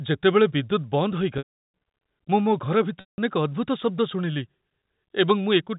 ଯେତେବେଳେ ବିଦ୍ୟୁତ ବନ୍ଦ ହୋଇଗଲା, ମୁଁ ମୋ ଘର ଭିତରେ ଅନେକ ଅଦ୍ଭୁତ ଶବ୍ଦ ଶୁଣିଲି ଏବଂ ମୁଁ ଏକୁଟିଆ